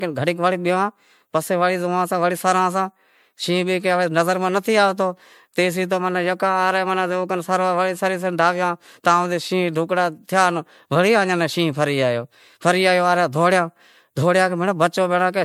وڑی بیہاں پسے وڑے زوئاں ساں سراں ساںشینہں بینہں ہوے نظر ماہ نتھی آوتو تیسیں وڑے زیوو کر سرے سرے ڈھاپیا تیئں زائے شینہں ناں زائے ڈھکڑا تھیا تو آوے شینہں ایئاں ناں پھری آیو تو دہوڑیا تو بچو بھینڑاں